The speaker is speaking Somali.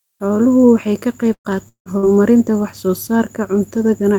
Xooluhu waxay ka qaybqaataan horumarinta wax soo saarka cuntada